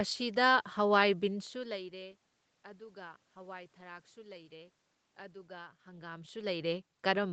ꯑꯁꯤꯗ ꯍꯋꯥꯏ ꯕꯤꯟꯁꯨ ꯂꯩꯔꯦ, ꯑꯗꯨꯒ ꯍꯋꯥꯏ ꯊꯔꯥꯛꯁꯨ ꯂꯩꯔꯦ, ꯑꯗꯨꯒ ꯍꯪꯒꯥꯝꯁꯨ ꯂꯩꯔꯦ, ꯀꯔꯝꯕ